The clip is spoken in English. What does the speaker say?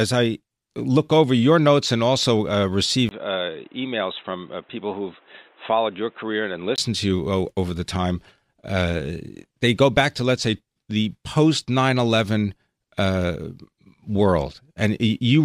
as I look over your notes and also uh, receive uh, emails from uh, people who've followed your career and, listened to you o- over the time, uh, they go back to let's say the post 9/11 uh, world, and you